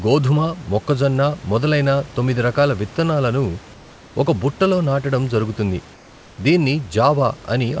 గోధుమ, మొక్కజొన్న మొదలైన తొమ్మిది రకాల విత్తనాలను ఒక బుట్టలో నాటడం జరుగుతుంది, దీన్ని జావా అని